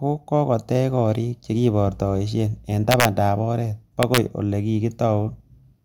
ko kokotech gorik che kibortoishien en tabandab oret bokoi ele kokitou